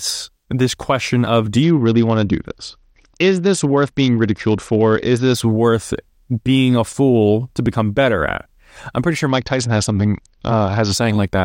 this this question of do you really want to do this? Is this worth being ridiculed for? Is this worth being a fool to become better at? I'm pretty sure Mike Tyson has something uh, has a saying like that,